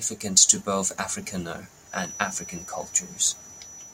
significant to both Afrikaner and African cultures.